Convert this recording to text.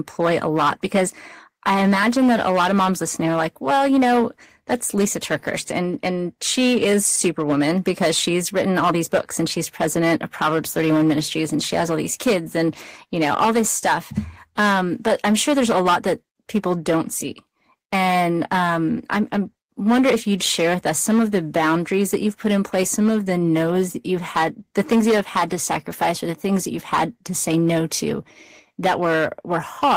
employ a lot because I imagine that a lot of moms listening are like, well, you know, that's Lisa TerKeurst. And, and she is Superwoman because she's written all these books and she's president of Proverbs 31 Ministries and she has all these kids and, you know, all this stuff. Um, but I'm sure there's a lot that people don't see. And um, I'm, I'm wonder if you'd share with us some of the boundaries that you've put in place, some of the no's that you've had, the things you have had to sacrifice, or the things that you've had to say no to that were were hard.